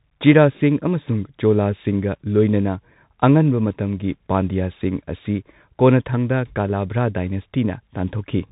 ꯆꯦꯔꯥꯁꯤꯡ ꯑꯃꯁꯨꯡ ꯆꯣꯂꯥꯁꯤꯡꯒ ꯂꯣꯏꯅꯅ ꯑꯉꯟꯕ ꯃꯇꯝꯒꯤ ꯄꯥꯟꯗ꯭ꯌꯥꯁꯤꯡ ꯑꯁꯤ ꯀꯣꯟꯅꯊꯪꯗ ꯀꯂꯥꯚ꯭ꯔꯥ ꯗꯥꯏꯅꯦꯁꯇꯤꯅ ꯇꯥꯟꯊꯣꯛꯈꯤ꯫